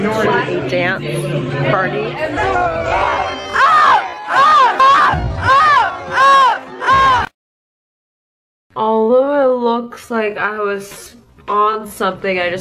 to a dance party. Although it looks like I was on something, I just,